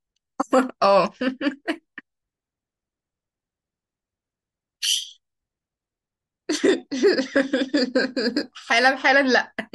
اه حالا حالا لا